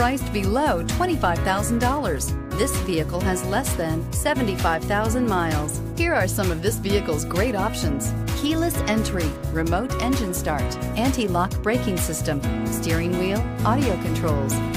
priced below $25,000. This vehicle has less than 75,000 miles. Here are some of this vehicle's great options. Keyless entry, remote engine start, anti-lock braking system, steering wheel, audio controls,